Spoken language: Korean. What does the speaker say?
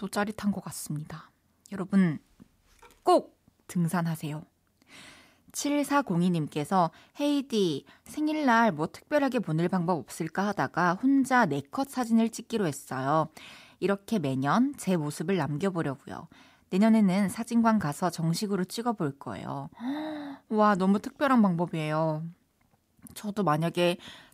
짜릿한 것 같습니다. 여러분 꼭 등산하세요. 7402님께서 헤이디 생일날 뭐 특별하게 보낼 방법 없을까 하다가 혼자 네 컷 사진을 찍기로 했어요. 이렇게 매년 제 모습을 남겨보려고요. 내년에는 사진관 가서 정식으로 찍어볼 거예요. 와 너무 특별한 방법이에요. 저도 만약에